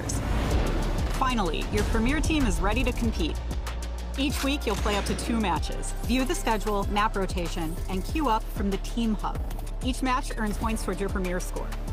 Finally, your Premier team is ready to compete. Each week, you'll play up to two matches. View the schedule, map rotation, and queue up from the Team Hub. Each match earns points towards your Premier score.